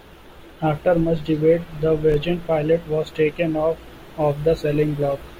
After much debate, "The Virginian-Pilot" was taken off of the selling block.